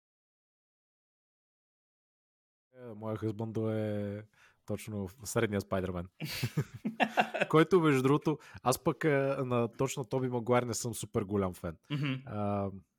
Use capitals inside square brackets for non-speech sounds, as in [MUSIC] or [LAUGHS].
[LAUGHS] Еми, I guess, моя, моя хъзбандо е точно средния Спайдермен. [LAUGHS] Който, между другото, аз пък е, на точно Тоби Магуар не съм супер голям фен. Mm-hmm. А,